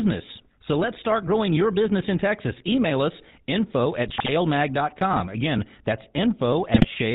business. So let's start growing your business in Texas. Email us info at shalemag.com. Again, that's info at shale,